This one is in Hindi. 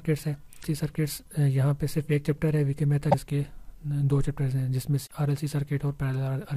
सर्किट्स है सी सर्किट्स यहाँ पर सिर्फ एक चैप्टर है के मेहता इसके दो चैप्टर्स हैं जिसमें आर एल सी सर्किट और पैरल आर